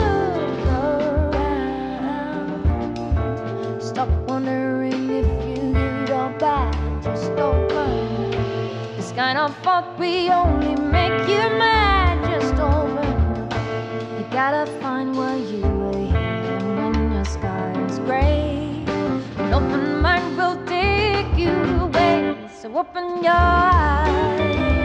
look around. Stop wondering if you need or bad, just open. This kind of fuck we only make you mad, just open. You gotta find what you So open your eyes.